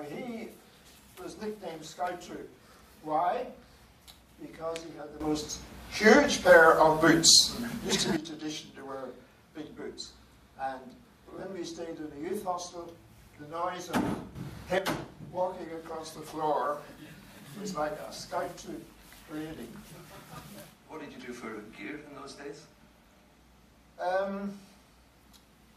he was nicknamed Skytroop. Troop. Why? Because he had the most huge pair of boots. It used to be tradition to wear big boots. And when we stayed in a youth hostel, the noise of him walking across the floor was like a skytroop Troop raiding. What did you do for gear in those days? Um,